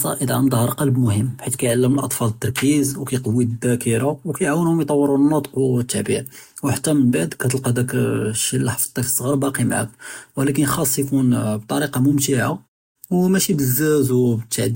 אֶלְקְסַאאִד עַלַא ظَهْر לֵבּ מֻהִימּ בְּחֵית כּיַעְלְּמּ אֶלְאַטְפָּאל תַרְכִּיז וּכּיַקַּוִּי אֶלְדַּاكִּירַה וּכּיַעְוּנְהּוּם יְטַווּרוּ אֶלְנּוּטְק וְאֶלְתַּבַע וְחַתّى מִמְבַעְד כּתְלְקֵּא דַאקּ אֶשִּׁי לִי חِفְظְתּוּ פַּלְצְּעְר בָּאקִי מַעַאק וְלָקִין חַאס יְקוּן אַה אה בִּטְרִיקַה מֻמְתַעָה וּמַשִּי בַּזַּאז וּתְעְדִיב